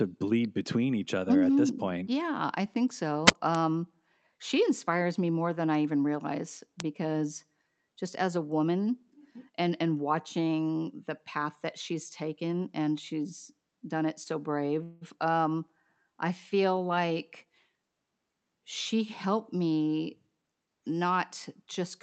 of bleed between each other mm-hmm. at this mm-hmm. point. Yeah, I think so. Um, she inspires me more than I even realize because just as a woman and and watching the path that she's taken and she's done it so brave. Um, I feel like she helped me not just